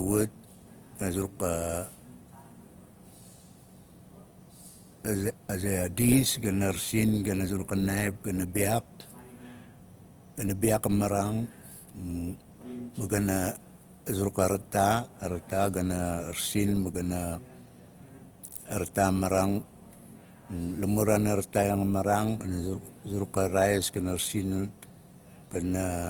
wat gana zuruk a za ze a dis gana rasin gana zuruk a naaip gana biyaak gana biyaak a maraang ma gana zuruk a rataa a rataa gana rasin ma gana rataa a maraang la muraana a rataaiang a maraanga gana zuruk a raais gana rasin pana